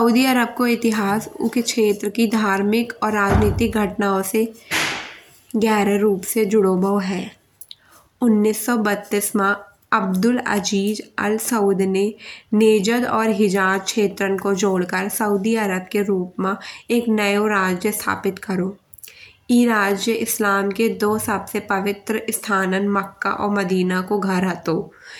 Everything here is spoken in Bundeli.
सऊदी अरब को इतिहास के क्षेत्र की धार्मिक और राजनीतिक घटनाओं से गहरो रूप से जुड़ो भाव है। उन्नीस सौ बत्तीस मा अब्दुल अज़ीज़-अलसौद ने नेज़द और हिज़ाज क्षेत्रों को जोड़कर सऊदी अरब के रूप मा एक नयो राज्य स्थापित करो। ए राज्या इस्लाम के दो सबसे पवित्र स्थानान मक्का और मदीना को घर हतो।